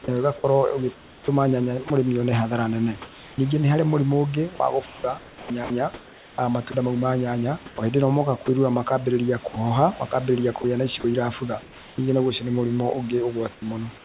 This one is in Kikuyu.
nayo ĩgakorwo ĩgĩtũma nyanya , mũrĩmi one hathara nene, ningĩ nĩ harĩ mũrimũ ũngĩ wa gũbutha kwa nyanya, matunda mau ma nyanya o hĩndĩ ĩrĩa moka kwĩruha makambĩrĩria kũhoha ma kambĩrĩria kũgĩa na icigo cirabutha ningĩ ũcio nĩ mũrimũ ũngĩ ũgwati mũno.